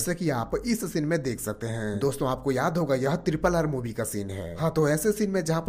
जैसे की आप इस सीन में देख सकते हैं दोस्तों आपको याद होगा यह ट्रिपल आर मूवी का सीन है हाँ तो ऐसे सीन सीन में जहाँ